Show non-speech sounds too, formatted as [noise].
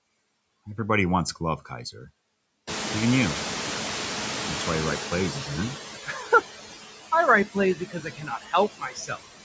Everybody wants love, Kaiser. Even you. That's why you write plays, isn't it? [laughs] I write plays because I cannot help myself.